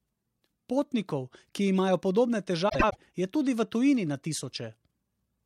Potnikov, ki imajo podobne težave, je tudi v tujini na tisoče.